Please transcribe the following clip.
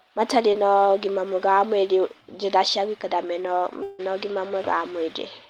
matarĩ na ũgima mwega wa mwĩrĩ, njĩra cia gũikara mena ũgĩma mwega wa mwĩrĩ.